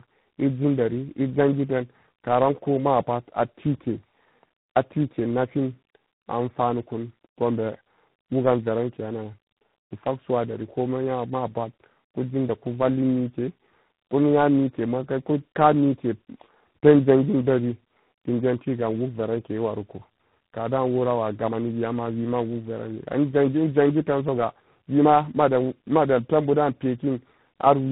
ejimderi ejangi pen karaan ko mapa atike, atike nafin a amfani kun be wugan veran ke ananan efag su'a deri komin nya mapat ku jimdeku valli mike ku nya mike ku nyamike maka kuka'a mike penjangin bebi dim geentiga enwug veranke wariko ko daan wora wagaman weion ma wiima enwug verano enjangi ejangi pensoga wema maden penbu da'an pekin har